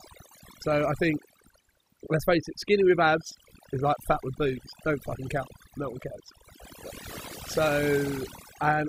So I think let's face it, skinny with abs is like fat with boobs. Don't fucking count. No one cares. That's very true. So, and